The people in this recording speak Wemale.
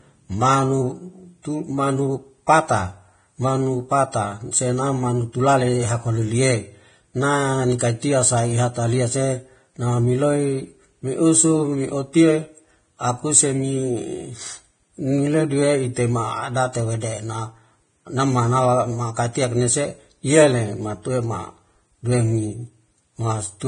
malu pata, manu pata senaman tulale hakolelue. Na niki tia sai lihatalia se namiloi meusu miotie akuse mi milediyei tema adete wede na, na manawa ma kai tia unese iyele matue ma duemi